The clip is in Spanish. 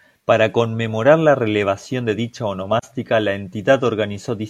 Para conmemorar la relevancia de dicha onomástica, la Entidad organizó